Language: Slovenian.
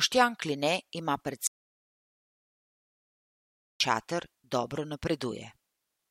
Boštjan Kline ima pred Čater dobro napreduje.